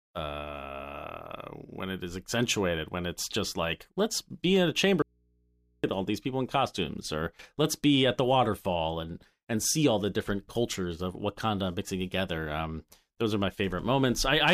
uh, when it is accentuated, when it's just like, let's be in a chamber at all these people in costumes, or let's be at the waterfall and and see all the different cultures of Wakanda mixing together. Um, those are my favorite moments. I, I